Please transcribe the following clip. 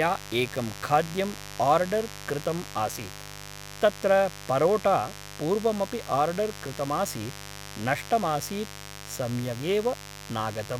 एकं खाद्यम् आर्डर् कृतम् आसीत् तत्र परोटा पूर्वमपि आर्डर् कृतमासीत् नष्टमासीत् सम्यगेव नागतम्